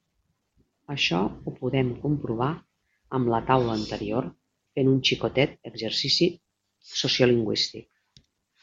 Això ho podem comprovar amb la taula anterior, fent un xicotet exercici sociolingüístic.